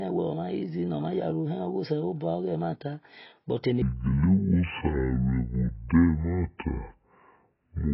mhan len wel ghe omhan easy na ya wuo hen selobua oghe mhenta but enegele wo sabor wo lue bho de mhanta mon